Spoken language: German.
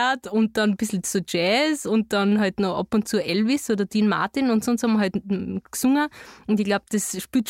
gehört und dann ein bisschen zu Jazz und dann halt noch ab und zu Elvis oder Dean Martin und sonst haben wir halt hm, gesungen. Und ich glaube, das spielt